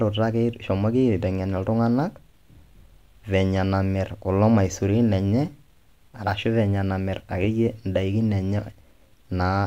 eshomoki aiteng'en iltung'anak venye namir kulo maisurin lenye arashu venye namir ndaikin enye naa